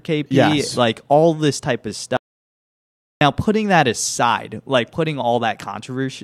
KP? Yes. Like all this type of stuff. Now putting that aside, like putting all that controversial